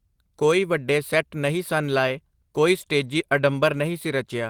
ਕੋਈ ਵੱਡੇ ਸੈੱਟ ਨਹੀਂ ਸਨ ਲਾਏ, ਕੋਈ ਸਟੇਜੀ ਅਡੰਬਰ ਨਹੀਂ ਸੀ ਰਚਿਆ.